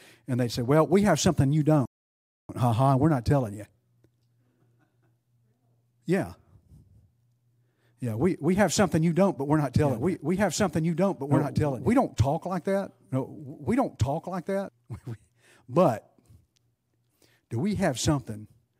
and they'd say, well, we have something you don't, ha ha, we're not telling you. Yeah. Yeah, we, we have something you don't, but we're not telling you. No, we don't talk like that. but do we have something